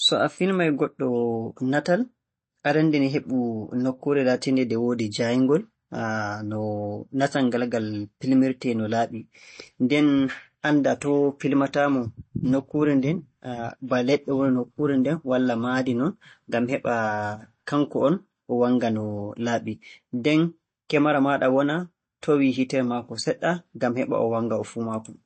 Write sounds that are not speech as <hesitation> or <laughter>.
So a filmay goɗɗo natal, arannde ni, heɓu nokkuure laatiinde nde woodi jaayngol, <hesitation> no natal ngal filmirtee no laaɓi. Nden anndaa to filmataa-mo, nokkuure nden <hesitation> ba leɗɗe ngoni nokkuure nden walla mahdi non, ngam heɓa kanko on o wannga no laaɓi. Nden kemara maaɗa wona towii hitere maako seɗɗa ngam o wannga o fuu maako.